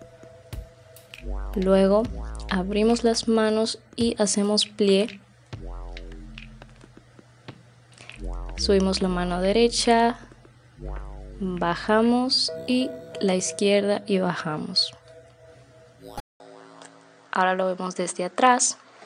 Luego abrimos las manos y hacemos plie. Subimos la mano derecha, bajamos y la izquierda y bajamos. Ahora lo vemos desde atrás.